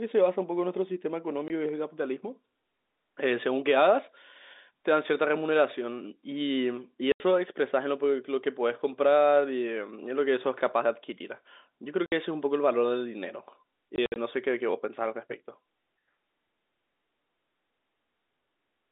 que se basa un poco en nuestro sistema económico y es el capitalismo. Eh, según que hagas, te dan cierta remuneración y, y eso expresas en lo, pe- lo que puedes comprar y, eh, en lo que eso es capaz de adquirir. Yo creo que ese es un poco el valor del dinero. Eh, no sé qué, qué vos pensás al respecto.